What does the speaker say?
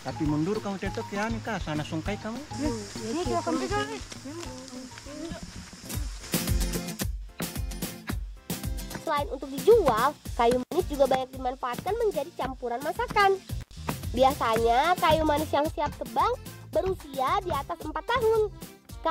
Tapi mundur kamu tetap ya nih kak, sana sungkai kamu. Iya, iya, iya, Selain untuk dijual, kayu manis juga banyak dimanfaatkan menjadi campuran masakan. Biasanya kayu manis yang siap tebang berusia di atas 4 tahun